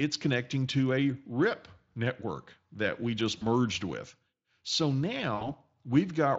It's connecting to a RIP network that we just merged with. So now we've got